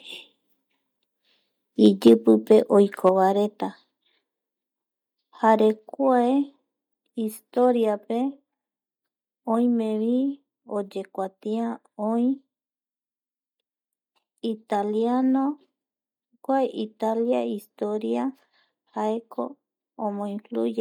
iyipipe oiko vaereta jare kua o historiape oimevi oyekuatia oï italiano kua historia jaeko omoincluyevi